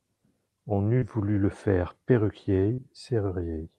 ? On eût voulu le faire perruquier, serrurier.